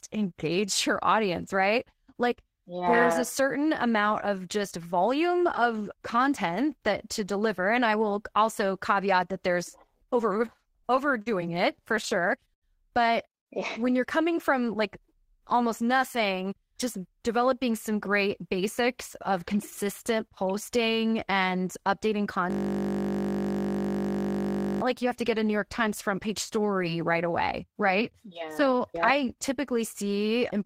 engage your audience, right? Like yeah. there's a certain amount of just volume of content that to deliver. And I will also caveat that there's over overdoing it for sure. But yeah. when you're coming from like almost nothing, just developing some great basics of consistent posting and updating content like you have to get a New York Times front page story right away, right? Yeah. So yeah. I typically see